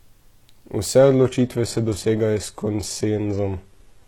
Vse odločitve se dosegajo s konsenzom.